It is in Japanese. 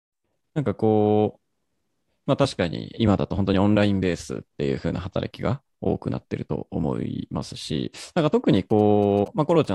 なんかこう、まあ、確かに今だと本当にオンラインベースっていう風な働きが多くなってると思いますし、なんか特にこう、まあ、コロちゃ